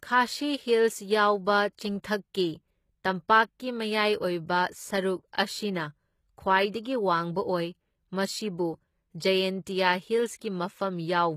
ꯈꯥꯁꯤ ꯍꯤꯜꯁ ꯌꯥꯎꯕ ꯆꯤꯡꯊꯛꯀꯤ ꯇꯝꯄꯥꯛꯀꯤ ꯃꯌꯥꯏ ꯑꯣꯏꯕ ꯁꯔꯨꯛ ꯑꯁꯤꯅ ꯈ꯭ꯋꯥꯏꯗꯒꯤ ꯋꯥꯡꯕ ꯑꯣꯏ, ꯃꯁꯤꯕꯨ ꯖꯥꯌꯦꯟꯇꯤꯌꯥ ꯍꯤꯜꯁꯀꯤ ꯃꯐꯝ ꯌꯥꯎꯕ